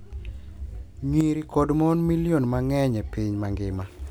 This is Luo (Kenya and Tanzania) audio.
Nyiri kod mon milion mang’eny e piny mangima